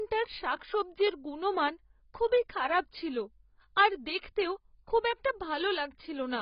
শাকসবজির গুণমান খুবই খারাপ ছিল আর দেখতেও খুব একটা ভালো লাগছিল না।